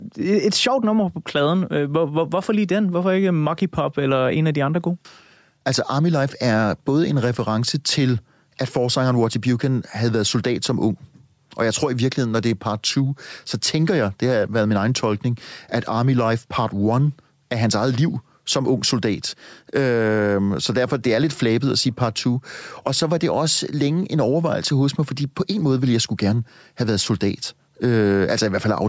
et sjovt nummer på pladen. Øh, hvor, hvor, hvorfor lige den? Hvorfor ikke Mocky Pop eller en af de andre gode? Altså Army Life er både en reference til, at forsangeren Wattie Buchan havde været soldat som ung. Og jeg tror i virkeligheden, når det er part 2, så tænker jeg, det har været min egen tolkning, at Army Life part 1 er hans eget liv som ung soldat. Øhm, så derfor, det er lidt flabet at sige part 2. Og så var det også længe en overvejelse hos mig, fordi på en måde ville jeg skulle gerne have været soldat. Øh, altså i hvert fald har